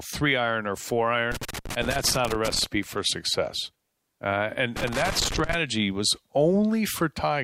three iron or four iron. And that's not a recipe for success. Uh, and, and that strategy was only for Tiger.